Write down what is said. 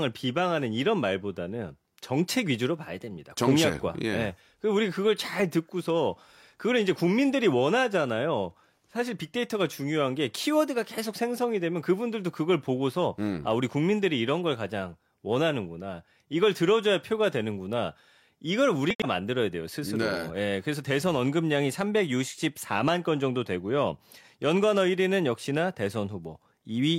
비방하는 이런 말보다는 정책 위주로 봐야 됩니다. 정책, 공약과. 예. 예. 그 우리 그걸 잘 듣고서 그걸 이제 국민들이 원하잖아요. 사실 빅데이터가 중요한 게 키워드가 계속 생성이 되면 그분들도 그걸 보고서 음. 아 우리 국민들이 이런 걸 가장 원하는구나. 이걸 들어줘야 표가 되는구나. 이걸 우리가 만들어야 돼요 스스로. 네. 예, 그래서 대선 언급량이 364만 건 정도 되고요. 연관어 1위는 역시나 대선 후보, 2위